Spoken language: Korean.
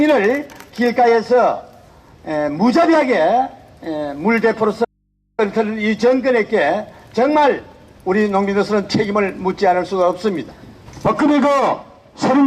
농민을 길가에서 에, 무자비하게 물대포로서 썰터는 이 정권에게 정말 우리 농민으로서는 책임을 묻지 않을 수가 없습니다. 박근혜가